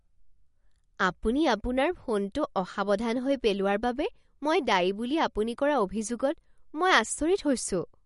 আপুনি আপোনাৰ ফোনটো অসাৱধান হৈ পেলোৱাৰ বাবে মই দায়ী বুলি আপুনি কৰা অভিযোগত মই আচৰিত হৈছোঁ।